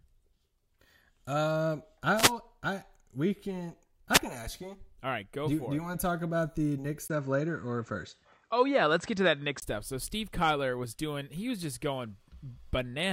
Um, I'll I we can I can ask you. All right, go do, for do it. Do you want to talk about the Nick stuff later or first? Oh yeah, let's get to that Nick stuff. So Steve Kyler was doing he was just going bananas